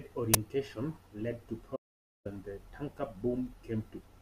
orientation led to problems when the tanker-boom came to